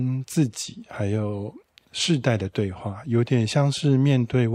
自己还有世代的对话，有点像是面对